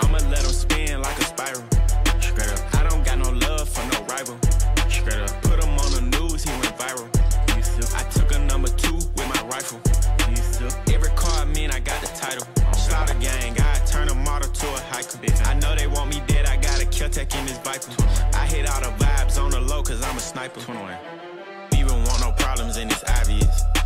I'ma let them spin like a spiral. Straight up. I don't got no love for no rival. Straight up. Put him on the news, he went viral. I took a number two with my rifle. Every car I mean, I got the title. Slaughter gang, I turn a model to a hiker. I know they want me dead, I got a Keltec in this viper. I hit all the vibes on the low, cause I'm a sniper. 21 no problems and it's obvious.